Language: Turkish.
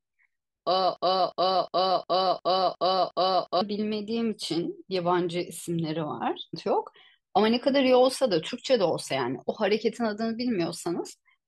e, bilmediğim için yabancı isimleri var. sıkıntı yok. Ama ne kadar iyi olsa da, Türkçe de olsa yani o hareketin adını bilmiyorsanız